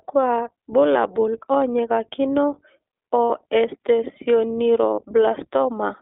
Kakwa bulabul onyikakino o esthesioneuroblastoma?